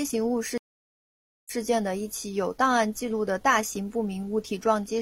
行物事件的一起有档案记录的大型不明物体撞击